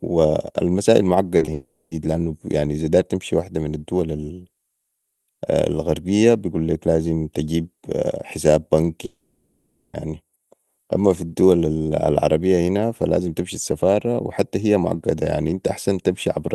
والمسائل معقده شديد لأنو اذا عايز تمشي واحده من الدول الغربيه بقوليك لازم تجيب حساب بكني يعني أما في الدول العربيه هنا فلازم تمشي السفاره وحتي هي معقده عشان كده أنت احسن تمشي عبر